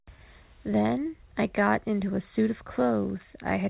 Then I got into a suit of clothes I had